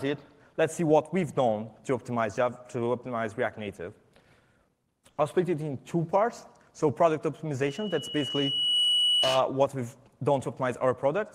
it, let's see what we've done to optimize, to optimize React Native. I'll split it in two parts. So product optimization, that's basically uh, what we've done to optimize our products,